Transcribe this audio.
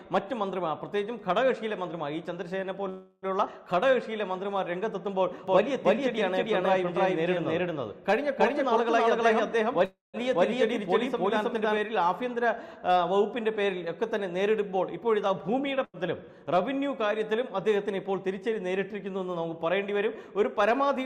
മറ്റ് മന്ത്രിമാർ പ്രത്യേകിച്ചും ഘടകകക്ഷിയിലെ മന്ത്രിമാർ ഈ ചന്ദ്രശേഖരനെ പോലെയുള്ള ഘടകകക്ഷിയിലെ മന്ത്രിമാർ രംഗത്തെത്തുമ്പോൾ വലിയ തിരിച്ചടിയാണ് പിണറായി വിജയൻ നേരിടുന്നത് കഴിഞ്ഞ കുറച്ച് നാളുകളായി അദ്ദേഹം വലിയ തിരിച്ചടി പോലീസ് സംവിധാനത്തിൻ്റെ പേരിൽ ആഭ്യന്തര വകുപ്പിൻ്റെ പേരിൽ ഒക്കെ തന്നെ നേരിടുമ്പോൾ ഇപ്പോഴിതാ ഭൂമിയുടെ പ്രശ്നത്തിലും റവന്യൂ കാര്യത്തിലും അദ്ദേഹത്തിന് ഇപ്പോൾ തിരിച്ചടി നേരിട്ടിരിക്കുന്നു എന്ന് നമുക്ക് പറയേണ്ടി വരും ഒരു പരമാധികാരിയുടെ